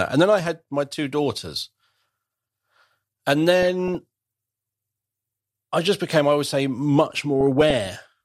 that. And then I had my two daughters. And then I just became, I would say, much more aware